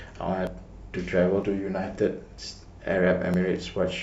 I want to travel to United Arab Emirates What